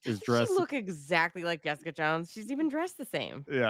is dressed. she look exactly like Jessica Jones. She's even dressed the same. Yeah,